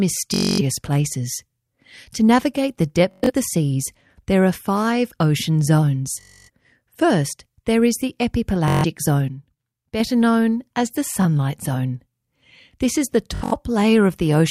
mysterious places, to navigate the depths of the seas, there are five ocean zones. First, there is the epipelagic zone, better known as the sunlight zone. This is the top layer of the